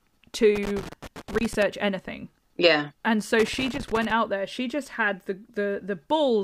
to research anything yeah. And so she just went out there. She just had the the the balls